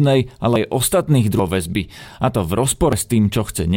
ale aj ostatných druhov väzby. A to v rozpore s tým, čo chce